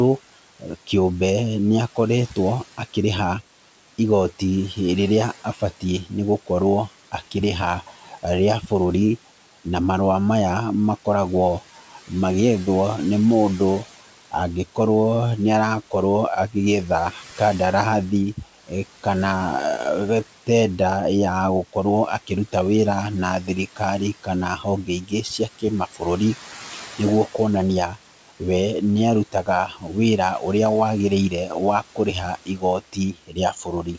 kĩũmbe nĩ akoretwo akĩrĩha igooti rĩrĩa abatie nĩ gũkorwo akĩrĩha rĩa bũrũri. Na marũa maya makoragwo magĩethwo nĩ mũndũ, angĩkorwo nĩ arakorwo agĩetha kandarathi kana tender ya gũkorwo akĩruta wĩra na thirikari kana honge ingĩ cia kĩmabũrũri, nĩguo kuonania we nĩ arutaga wĩra ũrĩa wagĩrĩire wa kũrĩha igooti rĩa bũrũri.